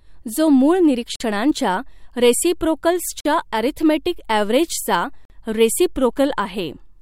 जो मूळ निरीक्षणांच्या रेसिप्रोकल्स च्या ॲरीथमेटिक ॲव्हरेज चा रेसिप्रोकल आहे.